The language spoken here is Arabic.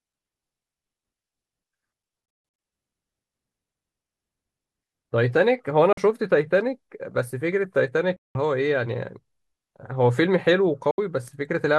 تايتانيك هو انا شفت تايتانيك بس فكره تايتانيك هو ايه يعني هو فيلم حلو وقوي بس فكره لا